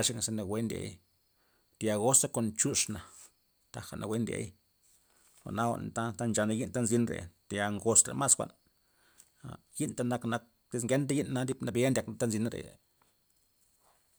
naza nawue ndiey tayal goza kon chux na, taja nawue ndiey, jwa'na jwa'n ta- ta nchana yi'n ta nzyna teya teyal kozra mas jwa'na yi'nta nak- nak tyz ngenta yi'na din nabya ndyakna ta nzyna reya.